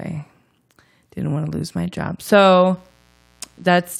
i didn't want to lose my job so that's